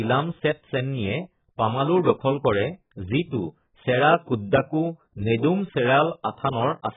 ইলাম ছেট চেন্নীয়ে পামালুৰ দখল কৰে, যিটো চেৰা কুডাক্কো নেদুম চেৰাল আথানৰ